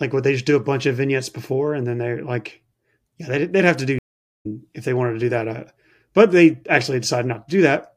like, would they just do a bunch of vignettes before, and then they're like, yeah, they'd, they'd have to do if they wanted to do that. Uh, but they actually decided not to do that,